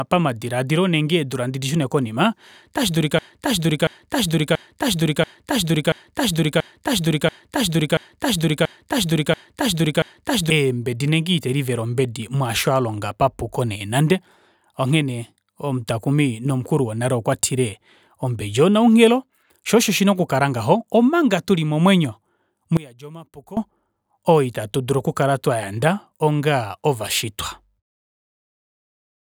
pamadilaadilo nenge eedula ndidishune konima otashidulika eembedi nenge itelivele ombedi mwaasho alonga papuko neenande onghene omutakumi nomukulu wonale okwatile ombedi onaunghelo shoo osho shina okukala ngaho omanga tuli momwenyo muyadi omapuko oo ita tudulu okukala twayanda onga ovashitwa.